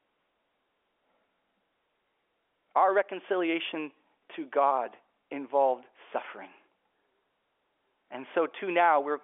Our reconciliation to God involved suffering. And so, too, now we're